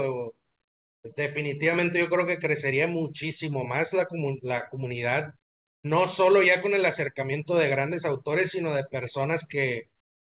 pero definitivamente yo creo que crecería muchísimo más la, comu- la comunidad, no solo ya con el acercamiento de grandes autores, sino de personas que,